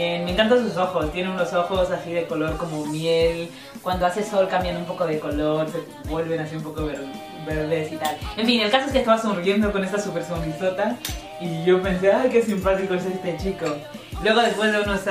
bien. Me encantan sus ojos. Tiene unos ojos así de color como miel. Cuando hace sol cambian un poco de color, se vuelven así un poco verdes y tal. En fin, el caso es que estaba sonriendo con esa super sonrisota. Y yo pensé, ay, qué simpático es este chico. Luego después de unos